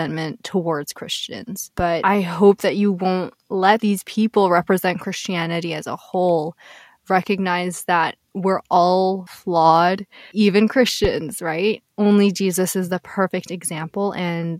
resentment towards christians but i hope that you won't let these people represent christianity as a whole recognize that we're all flawed, even Christians, right? Only Jesus is the perfect example, and